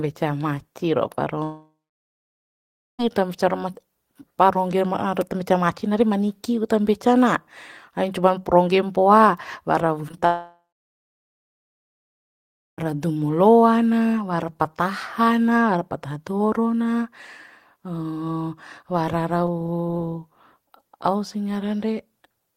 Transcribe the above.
mbeca maci ro'o parongge tambeca parongge tambeca maci na re ma niki uta mbeca na ain cuma prongge mpoa wara wunta wara dumu loa na wara pataha na wara pataha doro na wara rau au sih ngaran re